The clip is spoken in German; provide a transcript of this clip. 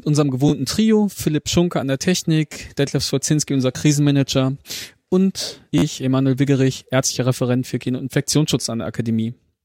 unserem gewohnten Trio, Philipp Schunke an der Technik, Detlef Swarzinski, unser Krisenmanager und ich, Emanuel Wiggerich, ärztlicher Referent für Kinder- und Infektionsschutz an der Akademie.